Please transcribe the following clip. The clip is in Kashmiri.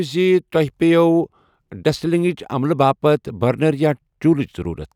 زِ تۄہہِ پٮ۪وٚو ڈسٹلنگٕچ عملہٕ باپتھ برنر یا چولٕچ ضروٗرت۔